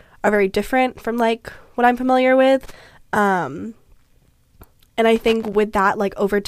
are very different from like what I'm familiar with. Um, and I think with that, like over